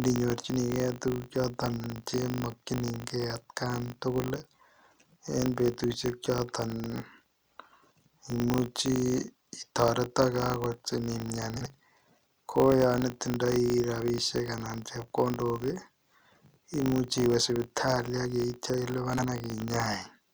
inyorjinikei tuguuk chotoon che makyinigei at Gaan tugul ii en betusiek chotoon imuchii akoot itaretaksei inimian ii koyaan itindaii rapisheek anan ko chepkondook ii imuche iweeh sipitalishek ak yeityaa kinyain